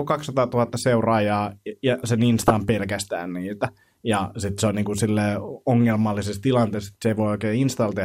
200 000 seuraajaa ja sen Insta on pelkästään niitä. Ja sitten se on niinku sille ongelmallisessa tilanteessa, että se ei voi oikein Installa tehdä